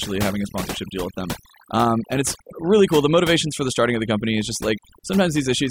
potentially having a sponsorship deal with them. Um, and it's really cool. The motivations for the starting of the company is just like sometimes these issues